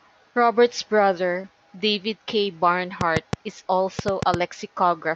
Robert's brother David K. Barnhart is also a lexicographer.